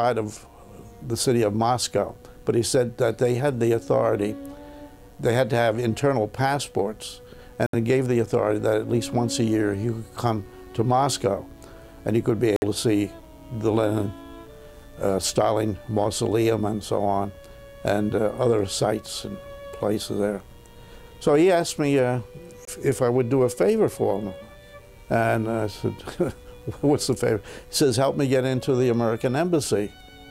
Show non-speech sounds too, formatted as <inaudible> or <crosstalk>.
of the city of Moscow, but he said that they had the authority, they had to have internal passports and it gave the authority that at least once a year he could come to Moscow and he could be able to see the Lenin, uh, Stalin mausoleum and so on, and uh, other sites and places there. So he asked me uh, if, if, I would do a favor for him. And I said, <laughs> what's the favor? He says, help me get into the American Embassy.